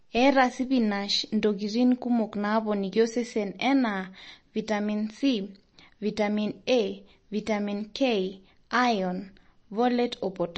eeta sipinash ntokitin kumok naaponiki osesen enaa vitamin C, vitamin A, vitamin K, iron, folate o